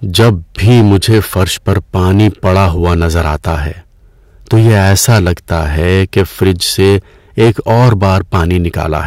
جب بھی مجھے فرش پر پانی پڑا ہوا نظر آتا ہے تو یہ ایسا لگتا ہے کہ فریج سے اور ایک اور بار پانی نکالا